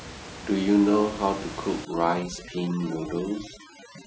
Do YOU know How to Cook Rice Pin Noodles